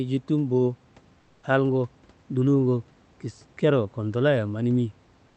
jutum bo, halngu dulungu kiskero kunduloya manimi,